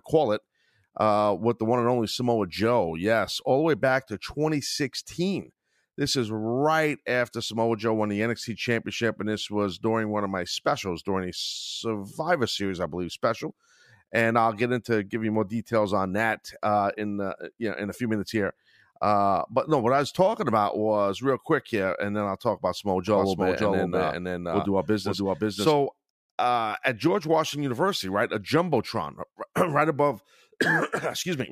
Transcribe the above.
call it, uh, with the one and only Samoa Joe. Yes, all the way back to 2016. This is right after Samoa Joe won the NXT Championship, and this was during one of my specials, during a Survivor Series, I believe, special. And I'll get into give you more details on that uh, in you know in a few minutes here. Uh, but no, what I was talking about was real quick here, and then I'll talk about Samoa Joe a little bit, and then uh, we'll do our business. So uh, at George Washington University, right, a jumbotron right above excuse me,